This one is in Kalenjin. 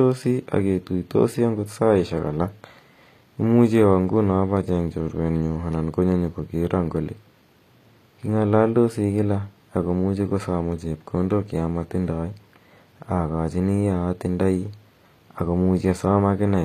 ak ketuitosi agot saishek alak. Imuchi awa nguno ipacheng' chorwenyu anan konyo nyu kokera eng' oli. King'alaldosi kila ako muchi kosama chepkondok ya matindai akachini ya atindai ako muchi asam akine